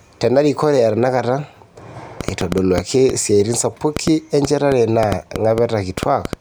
Tenarikore e tenakata, eitodoluaki isiatin sapuki enchetare enaa ngapeta kituak